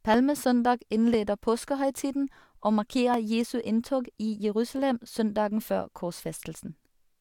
Palmesøndag innleder påskehøytiden og markerer Jesu inntog i Jerusalem søndagen før korsfestelsen.